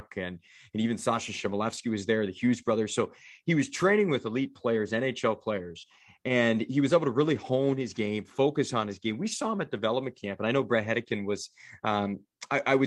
and, and even Sasha Chmelevski was there, the Hughes brothers. So he was training with elite players, NHL players. And he was able to really hone his game, focus on his game. We saw him at development camp, and I know Brett Hedekin was um, I, I, would